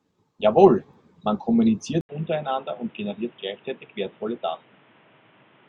Jawohl, man kommuniziert untereinander und generiert gleichzeitig wertvolle Daten.